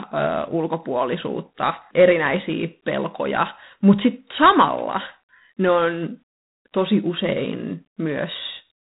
ö, ulkopuolisuutta, erinäisiä pelkoja. Mutta sitten samalla ne on tosi usein myös